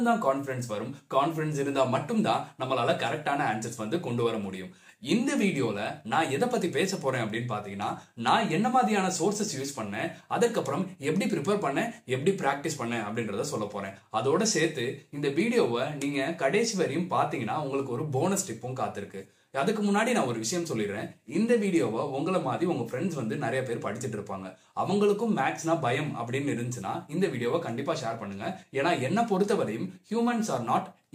confidence வரும் confidence இருந்தால் மட்டும்தான் நம்மளால் கரெக்டான ஆன்சர்ஸ் வந்து கொண்டு வர முடியும் இந்த வீடியோவில் நான் எதை பற்றி பேச போகிறேன் அப்படின்னு பார்த்தீங்கன்னா நான் என்ன மாதிரியான சோர்சஸ் யூஸ் பண்ணேன் அதுக்கப்புறம் எப்படி ப்ரிப்பேர் பண்ணேன் எப்படி ப்ராக்டிஸ் பண்ணேன் அப்படின்றத சொல்ல போகிறேன் அதோட சேர்த்து இந்த வீடியோவை நீங்கள் கடைசி வரையும் பார்த்தீங்கன்னா உங்களுக்கு ஒரு போனஸ் டிப்பும் காத்திருக்கு அதுக்கு முன்னாடி நான் ஒரு விஷயம் சொல்லிடுறேன் இந்த வீடியோவை உங்களை மாதிரி உங்கள் ஃப்ரெண்ட்ஸ் வந்து நிறைய பேர் படிச்சுட்டு இருப்பாங்க அவங்களுக்கும் மேக்ஸ்னா பயம் அப்படின்னு இருந்துச்சுன்னா இந்த வீடியோவை கண்டிப்பாக ஷேர் பண்ணுங்க ஏன்னா என்னை பொறுத்தவரையும் ஹியூமன்ஸ் ஆர் நாட்